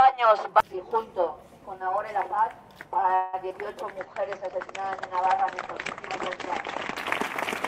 años. Y junto con Ahora la Paz para 18 mujeres asesinadas en Navarra en estos últimos